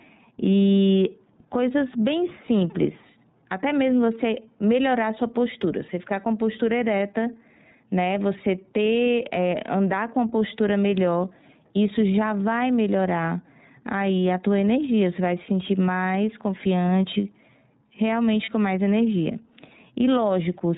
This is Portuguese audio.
E coisas bem simples, até mesmo você melhorar a sua postura, você ficar com postura ereta, né? Você ter, é, andar com uma postura melhor, isso já vai melhorar aí a tua energia. Você vai se sentir mais confiante, realmente com mais energia. E lógico,